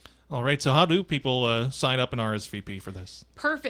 All right. So, how do people uh, sign up and RSVP for this? Perfect.